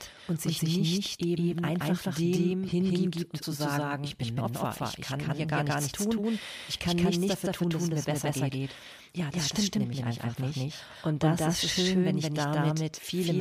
und sich nicht eben einfach dem hingibt und zu sagen, ich bin ein Opfer, ich kann hier gar nichts tun, ich kann nichts dafür tun, dass es mir besser geht. Ja, das stimmt nämlich einfach nicht. Und das ist schön, wenn ich damit viele